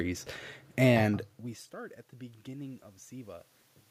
And we start at the beginning of Siva. And